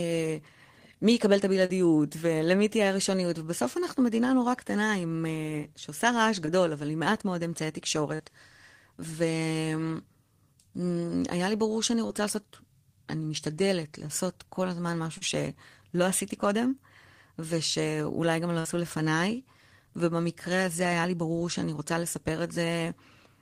אה, מי יקבל את הבלעדיות, ולמי תהיה הראשוניות, ובסוף אנחנו מדינה נורא קטנה עם, אה, שעושה רעש גדול, אבל עם מעט מאוד אמצעי תקשורת. והיה לי ברור שאני רוצה לעשות אני משתדלת לעשות כל הזמן משהו שלא עשיתי קודם, ושאולי גם לא עשו לפניי, ובמקרה הזה היה לי ברור שאני רוצה לספר את זה,